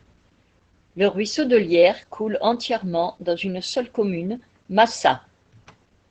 Le ruisseau de Liers coule entièrement dans une seule commune Massat.